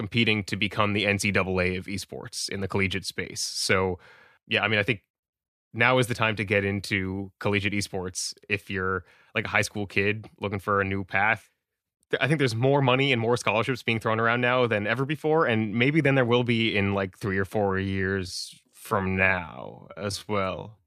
competing to become the NCAA of esports in the collegiate space. So, yeah, I mean, I think now is the time to get into collegiate esports if you're like a high school kid looking for a new path. I think there's more money and more scholarships being thrown around now than ever before, and maybe then there will be in like three or four years from now as well,